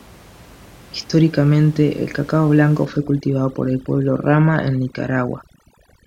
Históricamente, el cacao blanco fue cultivado por el pueblo Rama en Nicaragua.